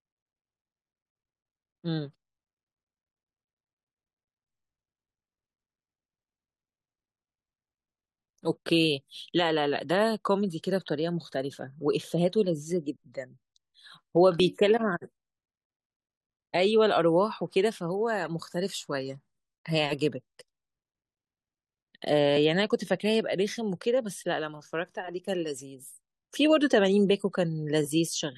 امم اوكي لا لا لا ده كوميدي كده بطريقه مختلفه وافهاته لذيذه جدا هو بيتكلم ايوه الارواح وكده فهو مختلف شويه هيعجبك آه يعني انا كنت فاكراه هيبقى رخم وكده بس لا لما اتفرجت عليه كان لذيذ في برضه 80 باكو كان لذيذ